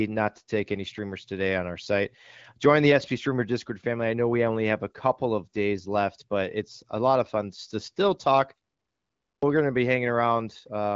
not to take any streamers today on our site. Join the SP Streamer Discord family. I know we only have a couple of days left, but it's a lot of fun to still talk. we're going to be hanging around, um,